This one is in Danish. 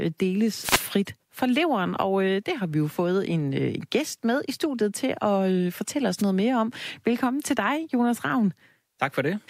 deles frit for leveren, og øh, det har vi jo fået en øh, gæst med i studiet til at øh, fortælle os noget mere om. Velkommen til dig, Jonas Ravn. Tak for det.